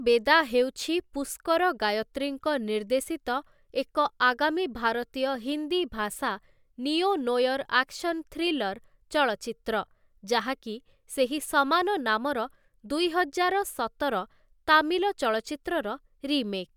ବେଦା ହେଉଛି ପୁଷ୍କର ଗାୟତ୍ରୀଙ୍କ ନିର୍ଦ୍ଦେଶିତ ଏକ ଆଗାମୀ ଭାରତୀୟ ହିନ୍ଦୀ ଭାଷା ନିଓ ନୋୟର ଆକ୍ସନ୍ ଥ୍ରୀଲର ଚଳଚ୍ଚିତ୍ର, ଯାହାକି ସେହି ସମାନ ନାମର ଦୁଇହଜାର ସତର ତାମିଲ ଚଳଚ୍ଚିତ୍ରର ରିମେକ୍ ।